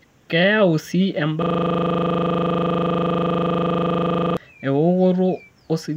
Keyau sii ebaare ewokoto